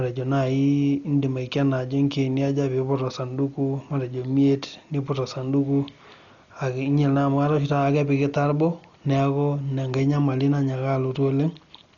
matejo naaji idim aikena atejo ikeeni aja pee iput osanduku matejo imiet input osanduku akeyie, kenyial naa amu, etaa oshi taata kepiki itabo neaku, ina enkae nyamali naanyaka alotu oleng.